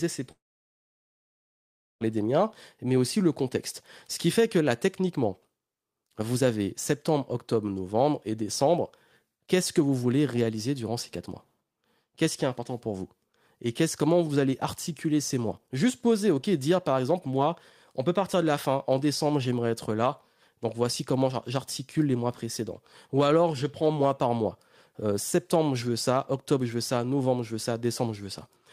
ses parlé des miens, mais aussi le contexte. Ce qui fait que là, techniquement, vous avez septembre, octobre, novembre et décembre. Qu'est-ce que vous voulez réaliser durant ces quatre mois Qu'est-ce qui est important pour vous Et qu'est-ce comment vous allez articuler ces mois Juste poser, ok, dire par exemple, moi, on peut partir de la fin. En décembre, j'aimerais être là. Donc voici comment j'articule les mois précédents. Ou alors, je prends mois par mois. Euh, septembre, je veux ça. Octobre, je veux ça. Novembre, je veux ça. Décembre, je veux ça.